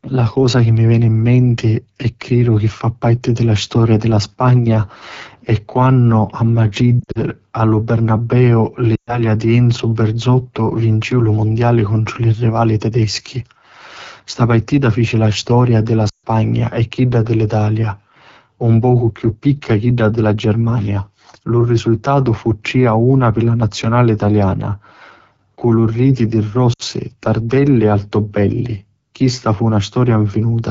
La cosa chi mi veni 'n menti e cridu chi fa parti di la storia di la Spagna è quannu a Madriddi a lu Bernabeu L'italia di Enzu Berzottu vinciu lu mundiali contru li rivali tedeschi. Sta partita fici la storia di la Spagna e chidda di l'Italia, un pocu chiù picca chidda di la Germania. Lu risultatu fu 3 a 1 pi la naziunali taliana cu li riti di Rossi, Tardelli e Altobelli. Chista fu na storia nfinuta.